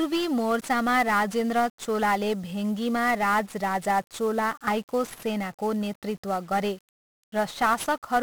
पूर्वी मोर्चामा राजेन्द्र चोलाले भेङ्गीमा राजराजा चोला आइको सेनाको नेतृत्व गरे र शासकहरूलाई